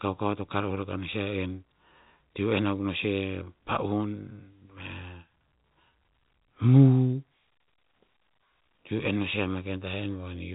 kaukau eo to kara'uh raka no sih a en. To iu en akuk no si a pa'un, mea mu. To iu en no si ama ken tah en bovarih.